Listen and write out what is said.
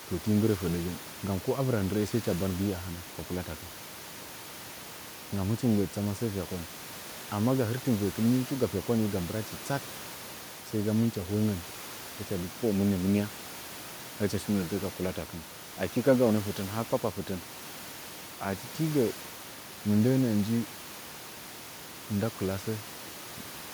ti mbɨrə fədəgən nggam ko a vɨra ndɨrəəi saicha ban gatəa furfoo ka kulatakin, nggam hichimɨ mgbəə dɨ tsama səə fyakwan, amma ga nggɨritɨn voikin ngyiu tsu ga tyakwan ye ga mbiradɨchi tsat saiga mɨnicha hoingən hɨch dʒɨ poto mɨnya, hicha shi poo dʒəə ka gwatakin aki kagaunə fətən ndan ha kpapa fətən achi tigɨ mɨndəə nə’ə nda kulasə